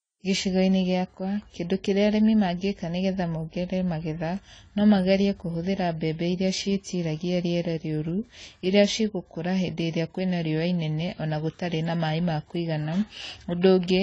Gĩcigo-inĩ gĩakwa kĩndũ kĩrĩa arĩmi mangĩka nĩgetha mongerere magetha no magerie kũhũthĩra mbemba iria ciĩtiragia rĩera rĩũru, iria cigũkũra hĩndĩ ĩrĩa kwĩna riũa inene, ona gũtarĩ na maĩ ma kũigana. Ũndũ ũngĩ